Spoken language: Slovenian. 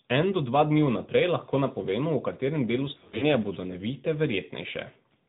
En do dva dni vnaprej lahko napovemo, v katerem delu Slovenije bodo nevihte verjetnejše.